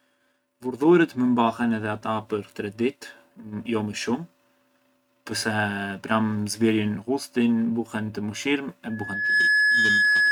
Vurdhurët mënd mbahen edhe ato për tri ditë, jo më shumë, pse pranë zbierjën ghustin, buhen të mushirmë e buhen të ligjë e ngë mënd hahen